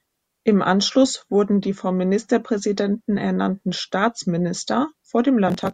Im Anschluss wurden die vom Ministerpräsidenten ernannten Staatsminister vor dem Landtag